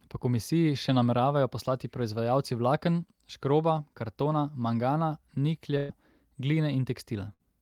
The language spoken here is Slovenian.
pa komisiji še nameravajo poslati proizvajalci vlaken, škroba, kartona, mangana, niklja, gline in tekstila.